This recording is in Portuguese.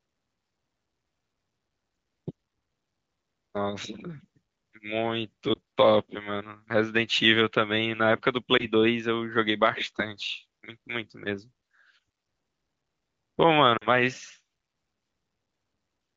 Nossa, muito top, mano. Resident Evil também. Na época do Play 2 eu joguei bastante. Muito, muito mesmo. Bom, mano, mas.